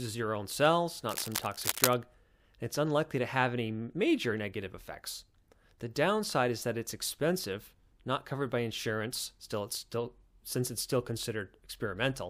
your own cells, not some toxic drug, and it's unlikely to have any major negative effects. The downside is that it's expensive, not covered by insurance, still it's still since it's still considered experimental,